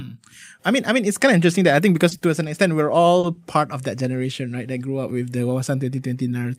Mm. I mean, I mean, it's kind of interesting that I think because to an extent we're all part of that generation, right? That grew up with the Wawasan 2020 narrative.